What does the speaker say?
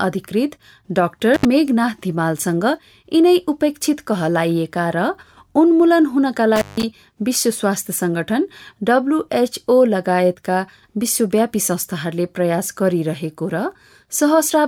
अधिकृत डाक्टर मेघनाथ धिमालसँग यिनै उपेक्षित कहलाइएका र उन्मूलन हुनका लागि विश्व स्वास्थ्य संगठन डब्लुएचओ लगायतका विश्वव्यापी संस्थाहरूले प्रयास गरिरहेको र सहस्राब्दी